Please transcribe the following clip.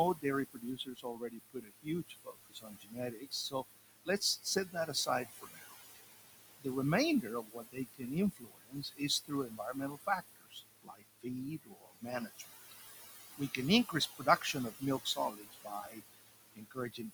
dairy producers already put a huge focus on genetics, so let's set that aside for now. The remainder of what they can influence is through environmental factors like feed or management. We can increase production of milk solids by encouraging